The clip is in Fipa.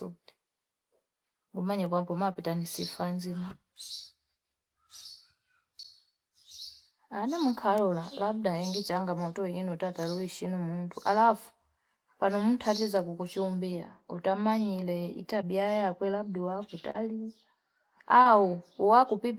isute. Mwimani kwa mpumapita nisifanzi. Anamu nkarola. Labda ngichanga moto inu, utataro ishinu mumutu. Alafu, panumutatiza kukuchumbia. Utamani hile itabiaya. Kwe labdi wakutali. Awu, wakupipi